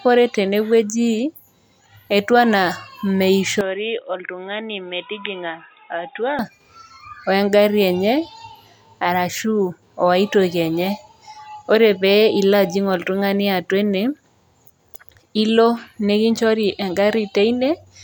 ore tene wueji etiu ena mishori oltung'ani metejinga atua wee gari enye ashu waitoki ake enye ore piloo oltung'ani ajig atua ene elo mikinjori egari teine